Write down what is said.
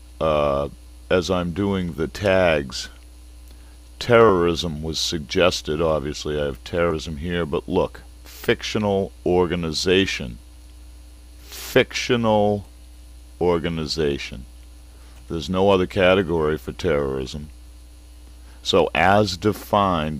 uh, as I'm doing the tags terrorism was suggested obviously I have terrorism here but look fictional organization fictional organization there's no other category for terrorism so, as defined